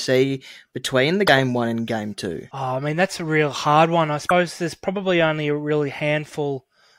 see between the game one and game two? Oh, I mean, that's a real hard one. I suppose there's probably only a really handful,